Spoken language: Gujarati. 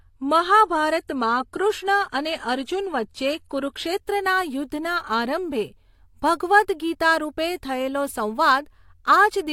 મહાભારતમાં કૃષ્ણ અને અર્જુન વચ્ચે કુરુક્ષેત્રના યુદ્ધના આરંભે ભગવદ ગીતા રૂપે થયેલો સંવાદ, આજ